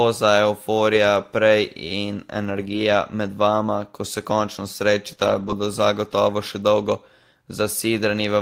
evforija prej in energija med vama, ko se končno srečata, bodo zagotovo še dolgo zasidrani v